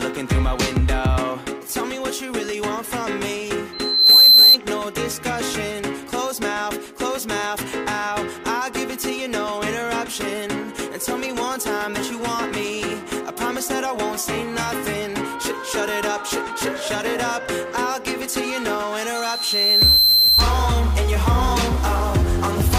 looking through my window Tell me what you really want from me Point blank, no discussion Close mouth, close mouth, ow I'll give it to you, no interruption And tell me one time that you want me I promise that I won't say no shut it up, sh sh shut it up I'll give it to you, no interruption And you're home, and you're home, oh.